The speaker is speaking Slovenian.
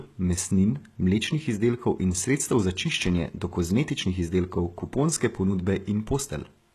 mesnin, mlečnih izdelkov in sredstev za čiščenje do kozmetičnih izdelkov, kuponske ponudbe in postelj.